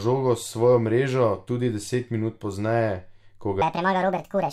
žogo v svojo mrežo tudi deset minut pozneje, ko ga je premagal Robert Kurež.